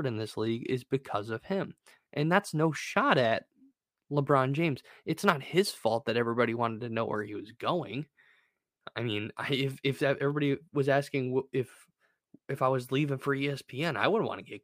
in this league is because of him. And that's no shot at LeBron James. It's not his fault that everybody wanted to know where he was going. I mean, if if everybody was asking if if I was leaving for ESPN, I would want to get